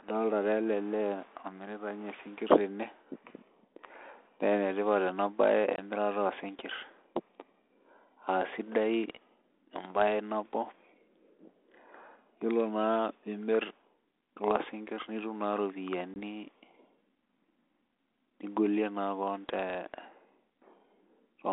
Adoolta taa ele lee omirita ninye isinkir tene. Naa enetipat ena baye emirata oosinkir, aa sidai embaye nabo. Yiolo naa imirr kulo sinkir nitum naa iropiyani nigolie naa kewon